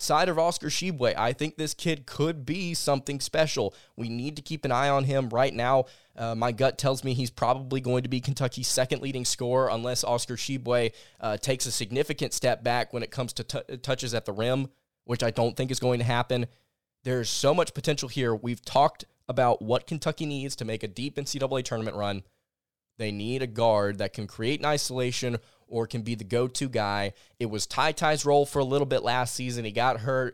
Outside of Oscar Tshiebwe, I think this kid could be something special. We need to keep an eye on him right now. Uh, my gut tells me he's probably going to be Kentucky's second leading scorer unless Oscar Tshiebwe uh, takes a significant step back when it comes to t- touches at the rim, which I don't think is going to happen. There's so much potential here. We've talked about what Kentucky needs to make a deep NCAA tournament run. They need a guard that can create an isolation or can be the go to guy. It was Ty Ty's role for a little bit last season. He got hurt,